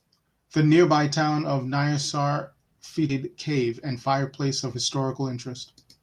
The nearby town of Niasar features man-made cave and fireplace of historical interest.